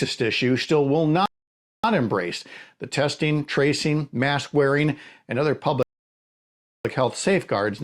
issue, still will not embrace the testing, tracing, mask wearing, and other public health safeguards